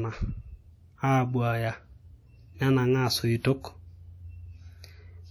abuaya nenang'aa isoitok